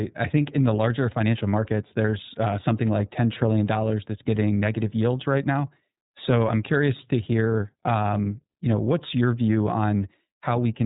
I think in the larger financial markets, there's uh, something like $10 trillion that's getting negative yields right now. So I'm curious to hear, um, you know, what's your view on how we can